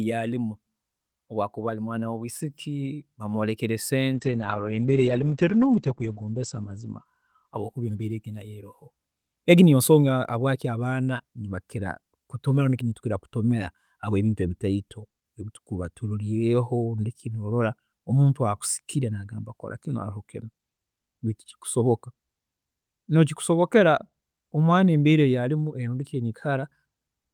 eyi arimu, obu akuba ari mwaana w'obwiisiki amwoorekere sente narola embeera eyi arumu teri nungi tekwegombesa mazima habwokuba embeera egi nayo eroho, egi niyo nsonga habwaaki abaana nibakira kutomera habwebintu obutaito ebi tukuba turoliireho eki norola omuntu akusikira nagamba kora kinu nna kiri baitu tikikusoboka, mbere kikusobokera omwaana embeera eyi arumu rundi ki enyikara